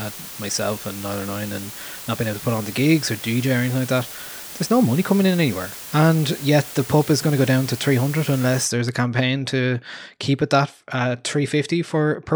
at myself and nine oh nine and not being able to put on the gigs or DJ or anything like that, there's no money coming in anywhere. And yet the pub is going to go down to 300 unless there's a campaign to keep it that uh, 350 for per